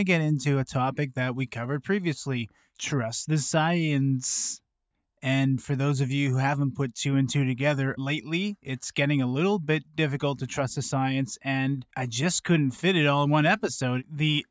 get into a topic that we covered previously trust the science. And for those of you who haven't put two and two together lately, it's getting a little bit difficult to trust the science, and I just couldn't fit it all in one episode. The